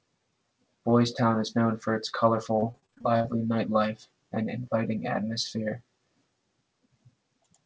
Boystown is known for its colorful, lively nightlife and inviting atmosphere.